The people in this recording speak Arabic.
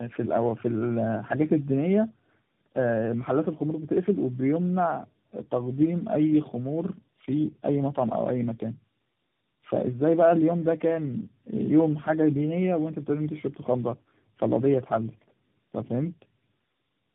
في الأو... في الحاجات الدينيه آه، محلات الخمور بتقفل وبيمنع تقديم اي خمور في اي مطعم او اي مكان فازاي بقى اليوم ده كان يوم حاجه دينيه وانت بتقول انت شربت خمره فالقضيه اتحلت طب فهمت